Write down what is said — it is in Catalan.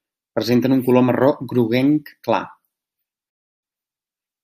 presenten un color marró groguenc clar.